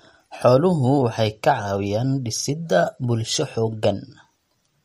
Xooluhu waxay ka caawiyaan dhisidda bulsho xooggan.